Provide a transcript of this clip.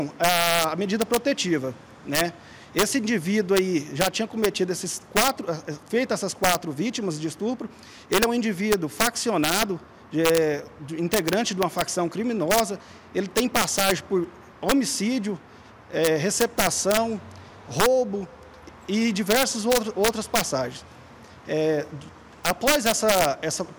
a medida protetiva, né? Esse indivíduo aí já tinha cometido esses quatro, eh, feito essas quatro vítimas de estupro. Ele é um indivíduo faccionado, de, de, integrante de uma facção criminosa. Ele tem passagem por homicídio, é, receptação, roubo e diversas outras passagens. É, após essa, essa